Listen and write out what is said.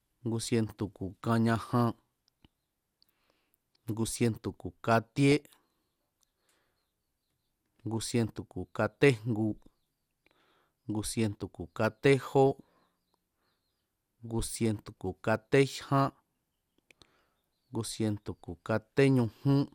ngu sientu̱ ku̱ kañajuan, ngu sientu̱ ku̱ katíé, ngu sientu̱ ku̱ tatéjngu, ngu sinetu̱ ku̱ katejó, ngu sientu̱ ku̱ katéjyán, ngu sientu̱ ku̱ kateñujún,